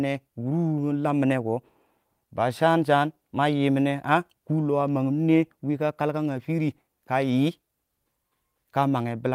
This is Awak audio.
wuriwu mɪ lammine kɔ ba shan shan ma yii mɪne kʊlɔ a mangin ingne wɪɪn kə kalkang a tirr kə yii kə manage